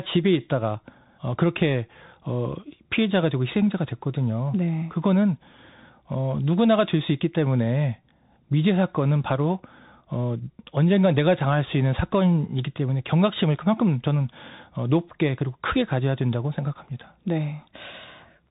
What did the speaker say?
집에 있다가 어, 그렇게 어, 피해자가 되고 희생자가 됐거든요. 네. 그거는 어, 누구나가 될 수 있기 때문에 미제 사건은 바로 어, 언젠가 내가 당할 수 있는 사건이기 때문에 경각심을 그만큼 저는 어, 높게 그리고 크게 가져야 된다고 생각합니다. 네.